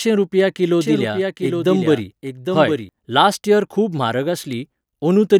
रुपया किलो दिल्या, एकदम बरी. हय, लास्ट यर खूब म्हारग आसली. अंदू